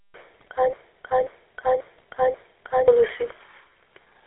kanyor sokisi